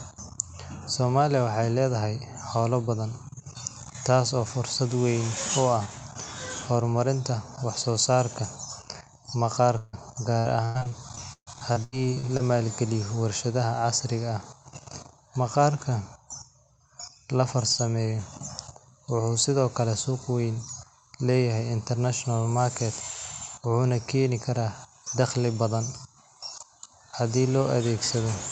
Soomaaliya waxay leedahay xoolo badan, taas oo fursad weyn u ah horumarinta wax-soo-saarka maqaarka, gaar ahaan haddii la maalgeliyo warshado casri ah. Maqaarka la farsameeyo wuxuu sidoo kale suuq weyn ku leeyahay international market, wuxuuna keeni karaa dakhli badan.